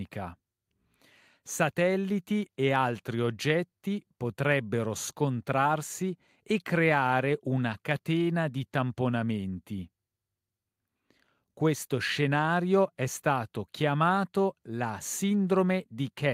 Satelliti e altri oggetti potrebbero scontrarsi e creare una catena di tamponamenti. Questo scenario è stato chiamato la sindrome di